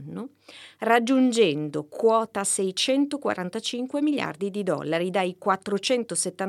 raggiungendo quota 645 miliardi di dollari dai 475